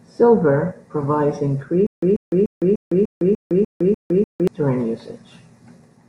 Silver provides increased during usage.